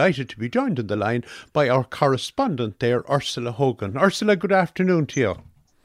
delighted to be joined in the line by our correspondent there, Ursula Hogan. Ursula, good afternoon to you.